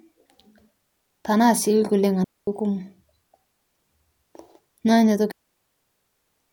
tanaa sii kulie ng'anayuo kumoo naa niatoki